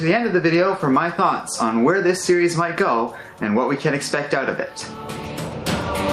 to the end of the video for my thoughts on where this series might go and what we can expect out of it.